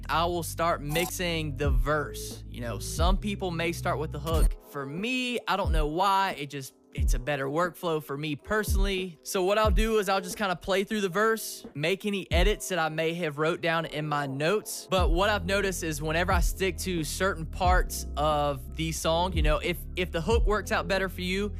I will start mixing the verse. You know, some people may start with the hook. For me, I don't know why, it just it's a better workflow for me personally. So what I'll do is I'll just kind of play through the verse, make any edits that I may have wrote down in my notes. But what I've noticed is whenever I stick to certain parts of the song, you know, if if the hook works out better for you,